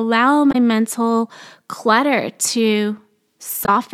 allow my mental clutter to soften,